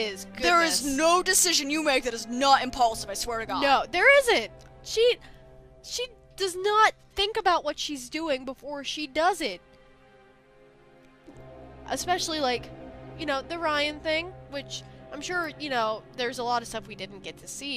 Goodness. There is no decision you make that is not impulsive. I swear to God. No, there isn't. She, she does not think about what she's doing before she does it. Especially like, you know, the Ryan thing, which I'm sure you know. There's a lot of stuff we didn't get to see